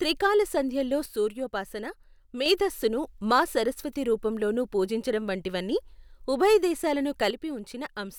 త్రికాల సంధ్యల్లో సూర్యోపాసన, మేథస్సును మా సరస్వతి రూపంలోనూ పూజించడం వంటివన్నీ ఉభయదేశాలను కలిపి ఉంచిన